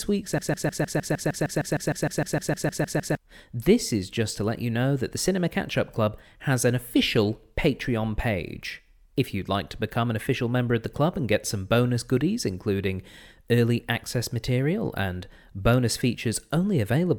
week's This is just to let you know that the Cinema Catch Up Club has an official Patreon page. If you'd like to become an official member of the club and get some bonus goodies, including early access material and bonus features only available